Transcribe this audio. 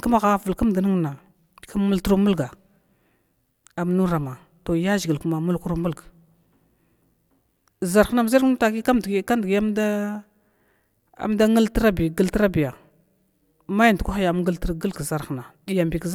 aha vulkmd nuna km muthru mulga, am nurama to ya ʒhigla kuma mulkurumulg, to ʒrh amn ʒhargnu nura taki kandki glatrabi mai dukwa ya am da glatravi mai amda gla traglga kʒarhan diyam bi,